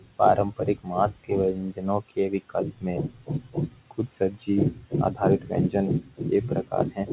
पारंपरिक मांस के व्यंजनों के विकल्प में